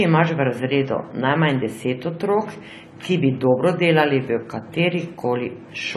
imaš v razredu najmanj deset otrok, ki bi dobro delali v katerikoli